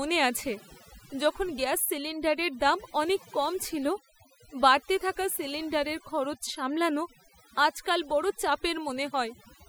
মনে আছে, যখন গ্যাস সিলিণ্ডারের দাম অনেক কম ছিল। বাড়তে থাকা সিলিণ্ডারের খরচ সামলানো আজকাল বড় চাপের মনে হয়।